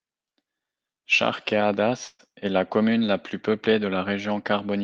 Charqueadas est la commune la plus peuplée de la région carbonifère